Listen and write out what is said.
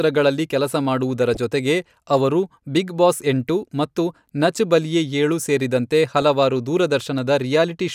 ಕೆಲಸ ಮಾಡುವುದರ ಜೊತೆಗೆ, ಅವರು ಬಿಗ್ ಬಾಸ್ ಎಂಟು ಮತ್ತು ನಚ್ ಬಲಿಯೆ ಏಳು ಸೇರಿದಂತೆ ಹಲವಾರು ದೂರದರ್ಶನದ ರಿಯಾಲಿಟಿ